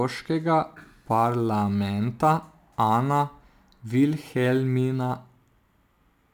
Otroškega parlamenta Ana Vilhelmina